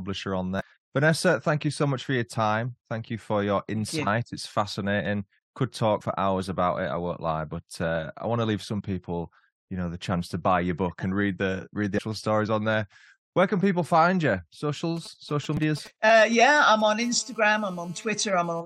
publisher on there. Vanessa, thank you so much for your time. Thank you for your insight. It's fascinating. Could talk for hours about it. I won't lie, but uh, I want to leave some people, you know, the chance to buy your book and read the read the actual stories on there. Where can people find you? Socials, social medias? Uh, yeah, I'm on Instagram. I'm on Twitter. I'm on